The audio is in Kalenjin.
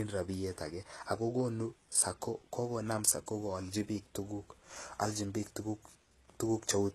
rabiyet age ako gonuu kokonam Sacco koalji biik tuguk, oljin biik tuguk che uu